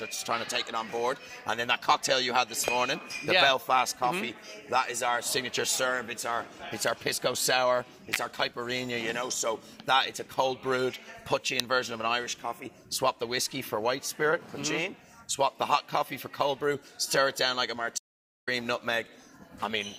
are just trying to take it on board. And then that cocktail you had this morning, the yeah. Belfast mm-hmm. coffee, mm-hmm. that is our signature serve. It's our it's our pisco sour, it's our caipirinha, you know. So that it's a cold brewed putchin version of an Irish coffee. Swap the whiskey for white spirit, putchin. Mm-hmm. Swap the hot coffee for cold brew. Stir it down like a martini, cream, nutmeg I mean,